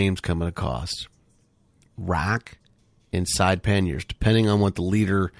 names come at a cost. Rack and side panniers, depending on what the leader